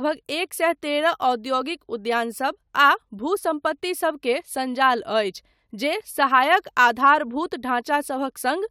एक सए तेरह औद्योगिक उद्यानसब आ भूसम्पत्तिसब के संजाल अछि जे सहायक आधारभूत ढांचासभक सङ्ग